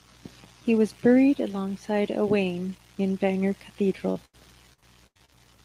He was buried alongside Owain in Bangor Cathedral.